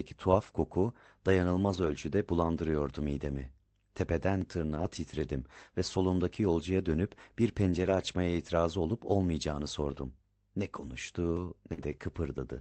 tuhaf koku dayanılmaz ölçüde bulandırıyordu midemi. Tepeden tırnağa titredim ve solumdaki yolcuya dönüp bir pencere açmaya itirazı olup olmayacağını sordum. Ne konuştu ne de kıpırdadı.